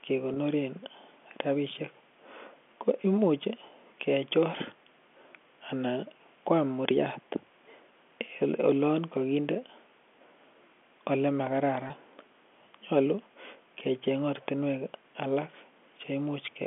kegonoren rabisiek ko Imuch kechor anan koam muryat olon kakinde Ole makararan nyolu kecheng ortinwek alak Che Imuch